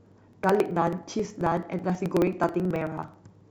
garlic naan cheese naan and Nasi Goreng Daging Merah